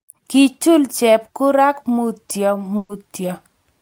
Kichuul chepkurak Mutyo mutyo